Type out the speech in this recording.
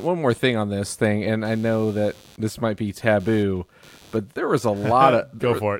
one more thing on this thing, and I know that this might be taboo, but there was a lot of go there, for